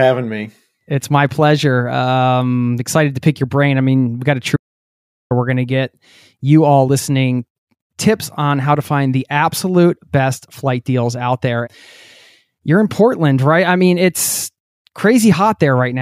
having me. It's my pleasure. Um, excited to pick your brain. I mean, we've got a true we're going to get you all listening tips on how to find the absolute best flight deals out there. You're in Portland, right? I mean, it's crazy hot there right